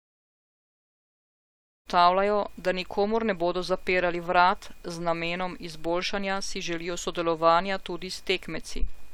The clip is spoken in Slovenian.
Lendavčani zagotavljajo, da nikomur ne bodo zapirali vrat, z namenom izboljšanja si želijo sodelovanja tudi s tekmeci.